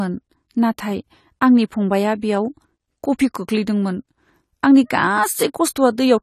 नाथाय आंनि फंबाइआ बेयाव कफि खोख्लैदों। आंनि गासै खस्ट'आ दैआव